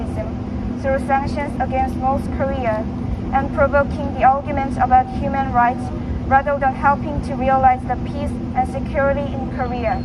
through sanctions against North Korea and provoking the arguments about human rights rather than helping to realize the peace and security in Korea.